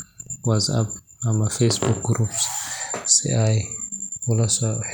WhatsApp ama Facebook groups si ay ula